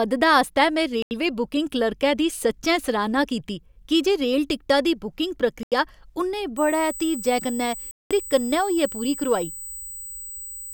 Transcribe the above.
मददा आस्तै में रेलवे बुकिंग क्लर्कै दी सच्चैं सराह्ना कीती की जे रेल टिकटा दी बुकिंग प्रक्रिया उ'न्नै बड़े धीरजै कन्नै मेरे कन्नै होइयै पूरी करोआई।